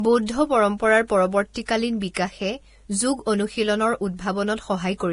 বৌদ্ধ পৰম্পৰাৰ পৰৱৰ্তীকালীন বিকাশে যোগ অনুশীলনৰ উদ্ভাৱনত সহায়